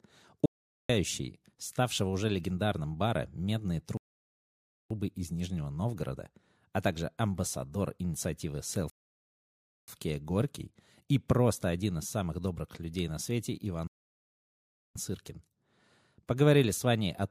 управляющий, ставшего уже легендарным бара «Медные трубы» из Нижнего Новгорода, а также амбассадор инициативы Self Care Горький и просто один из самых добрых людей на свете Иван Сыркин – Поговорили с Ваней о